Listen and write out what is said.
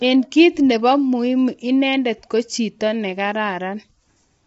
Eng kit nebo muhimu inendet ko chito nekararan